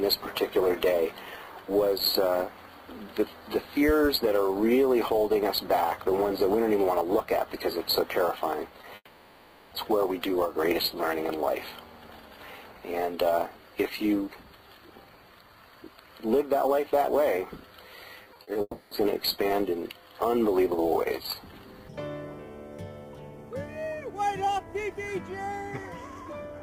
this particular day was uh, the, the fears that are really holding us back, the ones that we don't even want to look at because it's so terrifying, that's where we do our greatest learning in life. And uh, if you live that life that way, your going to expand in unbelievable ways. Wait up, PPG!